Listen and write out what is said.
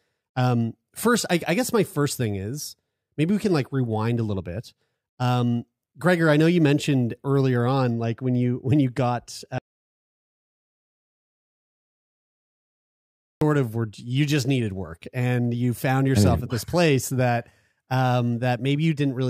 um, first, I, I guess my first thing is maybe we can like rewind a little bit. Um, Gregor, I know you mentioned earlier on, like when you when you got sort of were you just needed work, and you found yourself at this place that um, that maybe you didn't